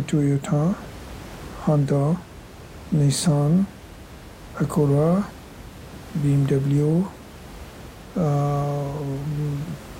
تویتا، هانډا، نیسان، (نوم واضح ندی) ، بی ام ډبلیو او،